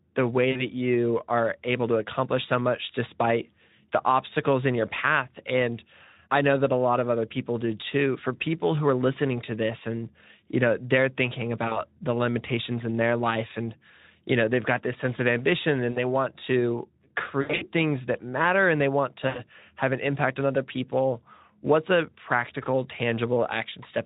the way that you are able to accomplish so much despite the obstacles in your path. And I know that a lot of other people do too. For people who are listening to this and, you know, they're thinking about the limitations in their life and, you know, they've got this sense of ambition and they want to create things that matter and they want to have an impact on other people what's a practical, tangible action step